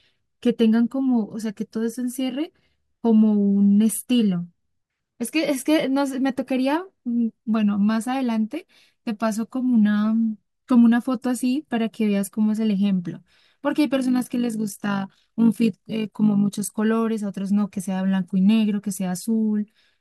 que tengan como, o sea, que todo eso encierre como un estilo. Es que, es que no sé, me tocaría, mm, bueno, más adelante te paso como una, como una foto así para que veas cómo es el ejemplo. Porque hay personas que les gusta un fit eh, como muchos colores, a otros no, que sea blanco y negro, que sea azul.